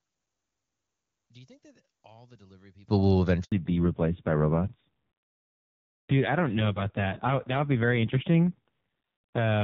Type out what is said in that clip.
Do you think that all the delivery people will eventually be replaced by robots? Dude, I don't know about that. I, that would be very interesting. Um,